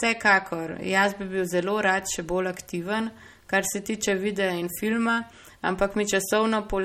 Vsekakor, jaz bi bil zelo rad še bolj aktiven, kar se tiče videa in filma, ampak mi časovno